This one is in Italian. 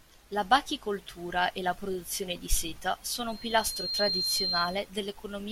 La bachicoltura e la produzione di seta sono un pilastro tradizionale dell'economia